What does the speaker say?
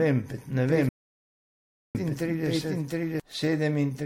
ne vem, petintrideset, sedemintrideset